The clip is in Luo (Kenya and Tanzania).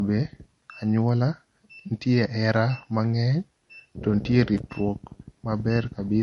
be anyuola ntie hera mang'eny to ntie ritruok maber kabisa